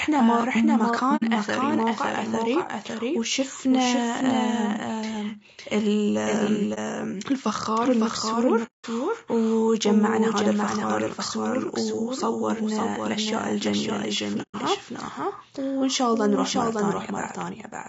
رحنا مكان أثري، موقع أثري. وشفنا الفخار المكسور وجمعنا هاذا الفخار المكسور، وصورنا الأشياء الجميلة اللي شفناها، وانشالله نروح مرة ثانية بعد.